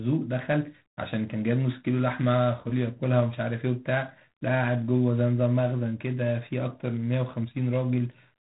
مرزوق دخل عشان كان جايب نص كيلو لحمه خليه ياكلها ومش عارف ايه وبتاع لا قاعد جوه زي نظام مخزن كده في اكتر من 150 راجل